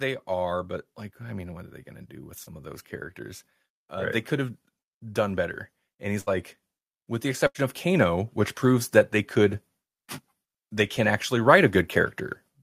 they are, but like I mean, what are they gonna do with some of those characters? Uh, right. They could have done better. And he's like, with the exception of Kano, which proves that they could, they can actually write a good character